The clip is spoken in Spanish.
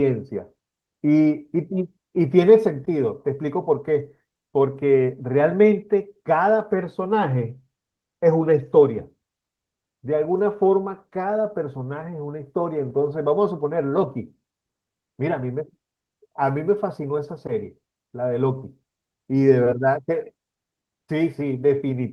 audiencia. Y, y, y y tiene sentido, te explico por qué. Porque realmente cada personaje es una historia. De alguna forma, cada personaje es una historia. Entonces, vamos a suponer Loki. Mira, a mí me, a mí me fascinó esa serie, la de Loki. Y de verdad que Sí, sí,